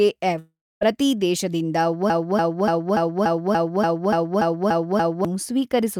ಪ್ರತೀ ದೇಶದಿಂದ ಸ್ವೀಕರಿಸುತ್ತದೆ.